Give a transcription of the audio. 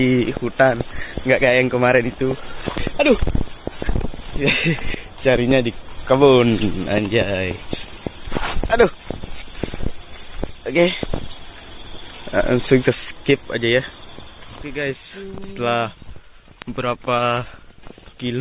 di hutan, nggak kayak yang kemarin itu. Aduh, carinya di kebun anjay aduh oke okay. Eh, langsung kita skip aja ya oke okay guys setelah beberapa kilo